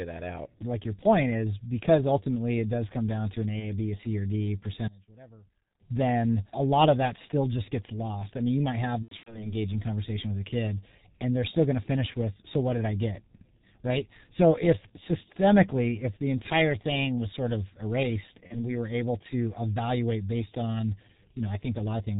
that out. Like your point is because ultimately it does come down to an A, a B, a C, or D percentage, whatever then a lot of that still just gets lost. I mean, you might have this really engaging conversation with a kid and they're still going to finish with, so what did I get? Right. So if systemically, if the entire thing was sort of erased we were able to evaluate based on, you know, I think a lot of things,